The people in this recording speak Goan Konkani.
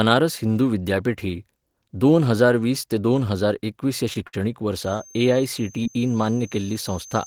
बनारस हिंदू विद्यापीठ ही, दोन हजार वीस ते दोन हजार एकवीस ह्या शिक्षणीक वर्सा एआयसीटीई मान्य संस्था आशिल्ली